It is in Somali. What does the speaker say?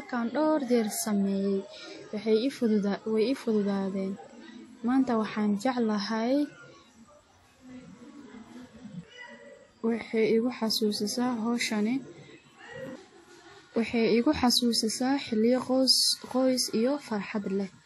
waan jeclahay waxaay igu xasusiaa xiliya qoys iyo farxad leh.